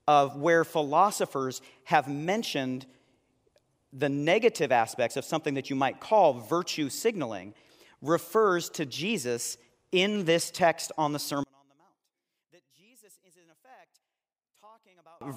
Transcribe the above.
of where philosophers have mentioned the negative aspects of something that you might call virtue signaling, refers to Jesus in this text on the Sermon on the Mount. That Jesus is, in effect, talking about